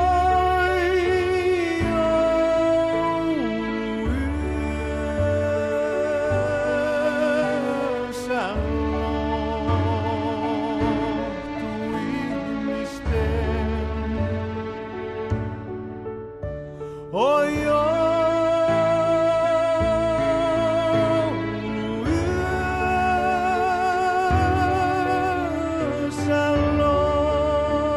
oi jouluyössä lohtu ihmisten. Oi, oi.